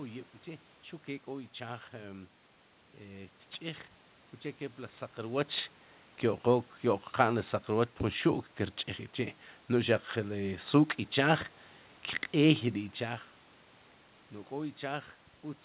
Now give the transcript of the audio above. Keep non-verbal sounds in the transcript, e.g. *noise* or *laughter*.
kq'uyib' k'chi' xuq kee k'o ichaa e *hesitation* tch'iij uche kepli saq rwooch, kyo'qook, kyo'qa'n ri saq rwooch pjun xu'k kir ch'ij k'chi' no'j ri xaq suuk'ichaaj kq'eey ri ichaaj no'j k'o ichaaj utz